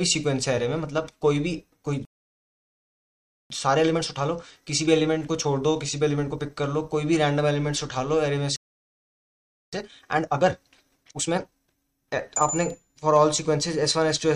भी सीक्वेंस है एरे में मतलब कोई भी कोई सारे एलिमेंट्स उठा लो किसी भी एलिमेंट को छोड़ दो किसी भी एलिमेंट को पिक कर लो कोई भी रैंडम एलिमेंट्स उठा लो एरे में से एंड अगर उसमें आपने for all sequences S one S to